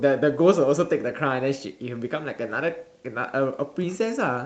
the the ghost will also take the crown and then she he will become like another another a princess lah